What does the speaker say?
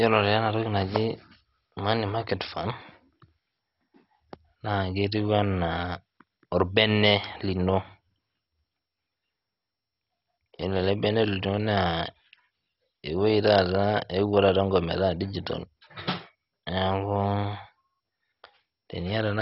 Iyolo taa enatoki najii money market fund naa ketiu ena orbene lino, ore ale orbene lino naa eweji taata euwo taata enkop metaa digital nnaaku tenieta taata